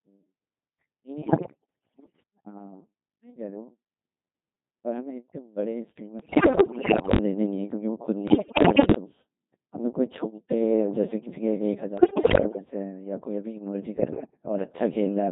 हम्म। नहीं नहीं हमें हाँ सही कह रहे हो पर हमें इतने बड़े स्ट्रीमर्स या बड़े नाम लेने नहीं है क्योंकि वो खुद नहीं आएंगे पहले तो हमें कोई छोटे जैसे किसी के एक हजार सब्सक्राइबर्स हैं या कोई अभी इमर्ज ही कर रहा है और अच्छा खेल रहा है